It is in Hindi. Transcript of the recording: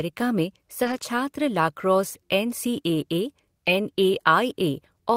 अमेरिका में सहछात्र lacrosse N C A A, N A I A